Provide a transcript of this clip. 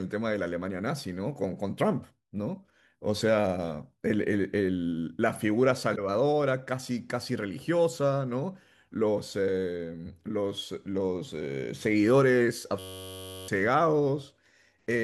el tema de la Alemania nazi, ¿no? Con, con Trump, ¿no? O sea, el- el- el- la figura salvadora, casi, casi religiosa, ¿no? Los, eh, los, los eh, seguidores cegados,